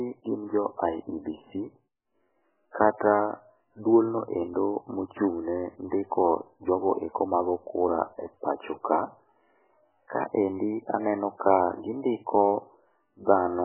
gin jo IEBC kata duolno endo mochung' nendiko jogo eko mago kura epachoka. Kaendi aneno ka gindiko dhano